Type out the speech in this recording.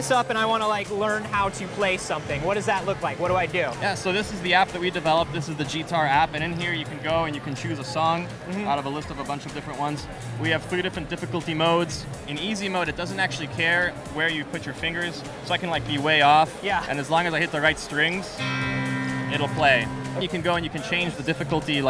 this up and I want to like learn how to play something, what does that look like? What do I do? Yeah, so this is the app that we developed. This is the gTar app, and in here you can go and you can choose a song mm -hmm. out of a list of a bunch of different ones. We have three different difficulty modes. In easy mode, it doesn't actually care where you put your fingers, so I can like be way off. Yeah. And as long as I hit the right strings, it'll play. You can go and you can change the difficulty